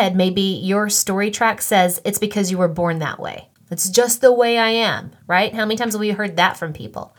head, maybe your story track says it's because you were born that way. It's just the way I am, right? How many times have we heard that from people?